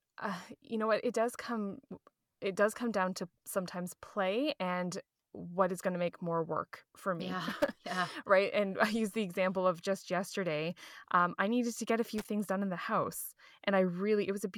uh, you know what? It does come. It does come down to sometimes play and what is going to make more work for me. Yeah, yeah. right. And I use the example of just yesterday. Um, I needed to get a few things done in the house. And I really, it was a